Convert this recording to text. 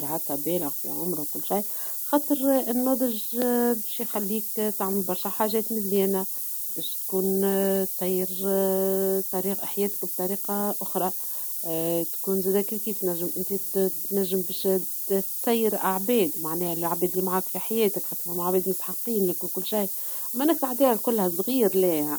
هكا بالغ في عمرو وكل شي ، خاطر النضج باش يخليك تعمل برشا حاجات مزيانة ، باش تكون تسير طريقة حياتك بطريقة أخرى ، تكون زادة كيف كيف تنجم تسير عباد معناها العباد لي معاك في حياتك خاطر فما عباد مسحقينك وكل شي ، أما حياتي كلها صعير لا